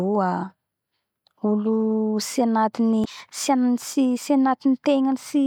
olo tsy agnatin'ny, tsy amin'ny, tsy- tsy agnatin'ny tegna tsy,